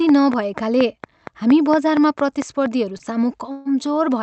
नभएकाले हामी बजारमा प्रतिस्पर्धीहरूसामु कमजोर